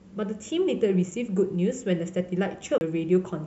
but the team later received good news when the satellites chirped the radio contact